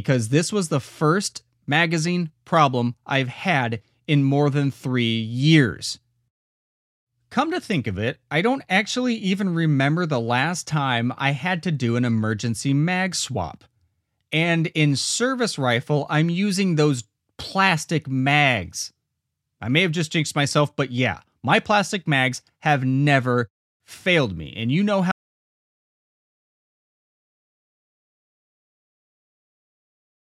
because this was the first magazine problem I've had in more than three years. Come to think of it, I don't actually even remember the last time I had to do an emergency mag swap. And in service rifle, I'm using those plastic mags. I may have just jinxed myself, but yeah, my plastic mags have never failed me, and you know how